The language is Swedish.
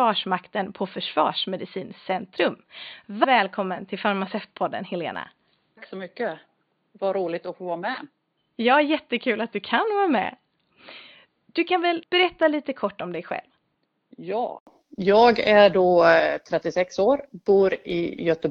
Försvarsmakten på Försvarsmedicincentrum. Varmt välkommen till Farmaceutpodden Helena! Tack så mycket! Vad roligt att få vara med! Ja, jättekul att du kan vara med! Du kan väl berätta lite kort om dig själv? Ja, jag är då 36 eh, år, bor i